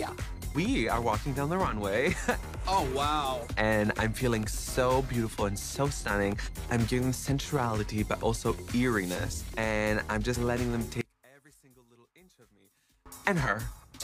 We are walking down the runway. oh, wow. And I'm feeling so beautiful and so stunning. I'm giving them sensuality, but also eeriness. And I'm just letting them take every single little inch of me and her.